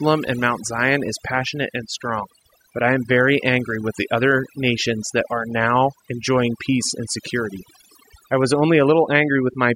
and Mount Zion is passionate and strong but I am very angry with the other nations that are now enjoying peace and security. I was only a little angry with my